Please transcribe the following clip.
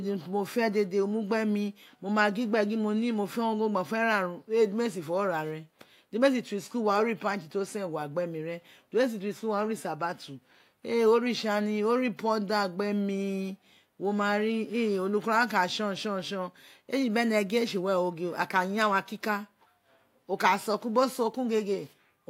dede di mo fe dede o mu gbe mi, ino ma gin gbe gin mo fe mo fe ra urun di me si fo geye o ra ren di ne si too school wa o ra ren di ne si too school wa o ra ipanti to sengua gbe mi ren di ne si to school o ra ispatu e o ra itsan o ra ipoda gbe mi wo ma ri elikun ghan ka tson bon tson ei tse bene gi ee tse sere o gin o